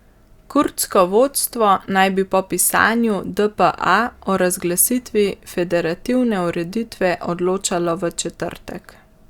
Kurdsko vodstvo naj bi po pisanju dpa o razglasitvi federativne ureditve odločalo v četrtek.